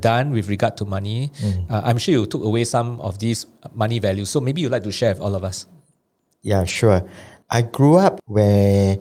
done with regard to money. Mm. Uh, I'm sure you took away some of these money values. So maybe you'd like to share with all of us. Yeah, sure. I grew up where